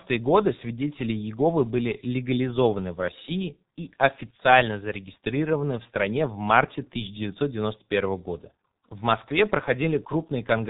годы свидетели Иеговы были легализованы в России и официально зарегистрированы в стране в марте 1991 года. В Москве проходили крупные